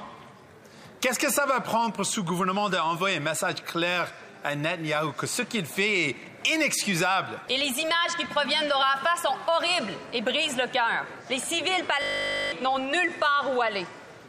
Qu'est-ce que ça va prendre pour ce gouvernement d'envoyer un message clair à Netanyahu que ce qu'il fait est inexcusable. Et les images qui proviennent de sont horribles et brisent le cœur. Les civils palestiniens n'ont nulle part où aller.